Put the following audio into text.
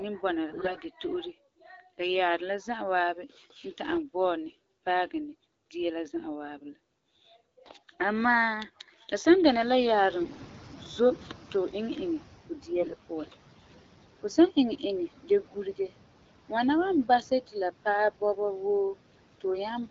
ni bɔna la di to'ore la yaarum la za'a waabi n ta'am bɔɔgɛ ni paagɛ ni dia la za'a waabi la. Amaa, la san dɛna la yaarum zom ti fu iŋɛ iŋɛ fu dia la puan, fu san iŋɛ iŋɛ dee gurege ŋwana wan basɛ ti la paɛ bɔba woo ti fu nyaŋɛ